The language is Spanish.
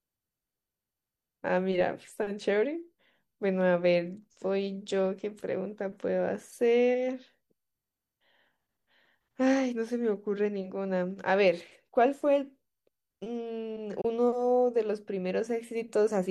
Ah, mira, pues, tan chévere. Bueno, a ver, soy yo, ¿qué pregunta puedo hacer? Ay, no se me ocurre ninguna. A ver, ¿cuál fue mm, uno de los primeros éxitos así